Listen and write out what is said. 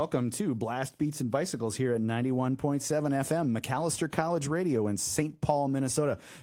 welcome to Blast Beats and Bicycles here at 91.7 FM, Macalester College Radio in St. Paul, Minnesota.